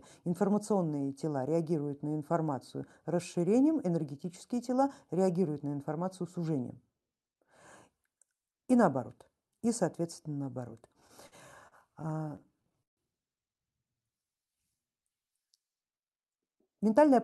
информационные тела реагируют на информацию расширением, энергетические тела реагируют на информацию сужением. И наоборот и, соответственно, наоборот. А, ментальное